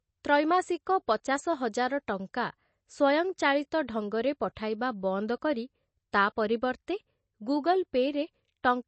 ତ୍ରୈମାସିକ ପଚାଶ ହଜାର ଟଙ୍କା ସ୍ୱୟଂ ଚାଳିତ ଢଙ୍ଗରେ ପଠାଇବା ବନ୍ଦ କରି, ତା' ପରିବର୍ତ୍ତେ ଗୁଗଲ୍ ପେ' ରେ ଟଙ୍କା